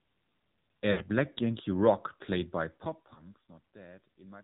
add Black Yankee Rock played by Pop Punk's Not Dead in my